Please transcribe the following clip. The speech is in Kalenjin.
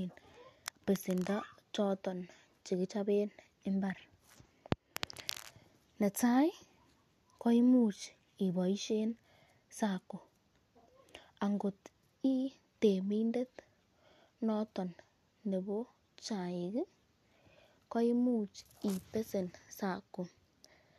besendo choton chekichoben imbar, netai ko imuch iboishen SACCO ,angot ii temindet noton nebo chaik , koimuch ibesen SACCO